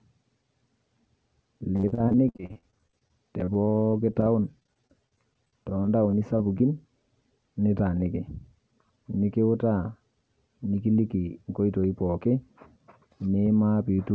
litaaniki tepooki taon, tontaoni sapukin nitaaniki. Nikiutaa, nikiliki nkoitoi pookin, nimaa pitum